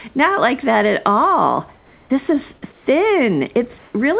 not like that at all. This is thin. It's really an